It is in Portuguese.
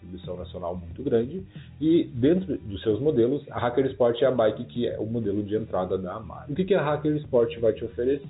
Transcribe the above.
distribuição nacional muito grande e dentro dos seus modelos, a Hacker Sport é a bike que é o modelo de entrada da marca. O que, que a Hacker Sport vai te oferecer?